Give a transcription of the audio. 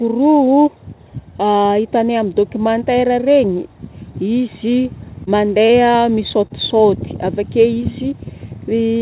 kangourou hitanay amina documentaire regny, izy mandeha misôtisôty avakeo izy i